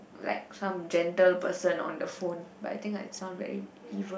like some gentle person on the phone but I think I sound very evil